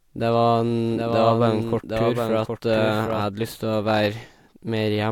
det var en Det var bare en kort tur fordi at jeg hadde lyst å være mer hjemme.